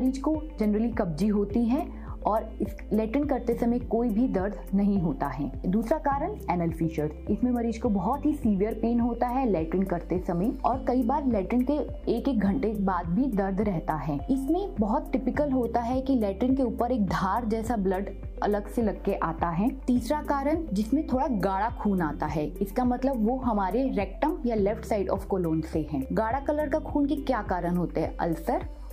मरीज को जनरली कब्जी होती है और इस लेटरिन करते समय कोई भी दर्द नहीं होता है दूसरा कारण एनल फीचर इसमें मरीज को बहुत ही सीवियर पेन होता है लेटरिन करते समय और कई बार लेटरिन के एक एक घंटे बाद भी दर्द रहता है इसमें बहुत टिपिकल होता है कि लेटरिन के ऊपर एक धार जैसा ब्लड अलग से लग के आता है तीसरा कारण जिसमें थोड़ा गाढ़ा खून आता है इसका मतलब वो हमारे रेक्टम या लेफ्ट साइड ऑफ कोलोन से है गाढ़ा कलर का खून के क्या कारण होते हैं अल्सर